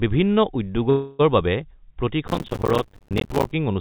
বিভিন্ন উদ্যোগৰ বাবে প্ৰতিখন চহৰত নেটৱৰ্কিং